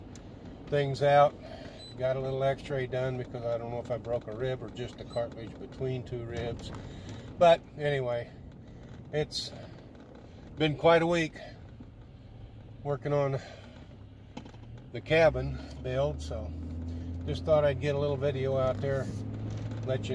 things out. Got a little x-ray done because I don't know if I broke a rib or just a cartilage between two ribs. But anyway, it's been quite a week working on the cabin build so just thought I'd get a little video out there let you